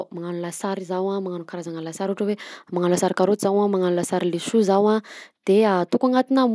magnano lasary zaho a magnano karazagna lasary ohatra hoe magnano lasary karaoty zaho a magnano lasary laisoa zaho a de ataoko agnatina